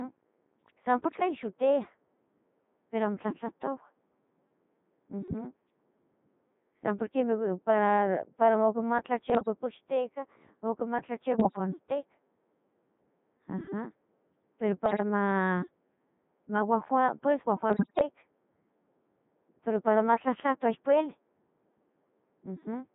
san por tlaixotia, pero amo tlahtlahtouah ajam san para matlachia uno cochtecah para matlachiya uahuanohticah aja, pero para mauahuanos uahuanohticah, pero matlahtlahto ahuilih ajam.